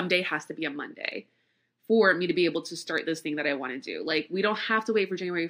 someday has to be a monday for me to be able to start this thing that i want to do like we don't have to wait for january